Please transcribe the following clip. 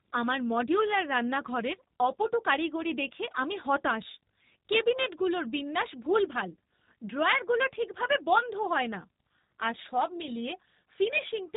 আমার মডিউলার রান্নাঘরের অপটু কারিগরি দেখে আমি হতাশ। ক্যাবিনেটগুলোর বিন্যাস ভুলভাল, ড্রয়ারগুলো ঠিকভাবে বন্ধ হয় না, আর সব মিলিয়ে ফিনিশিংটাও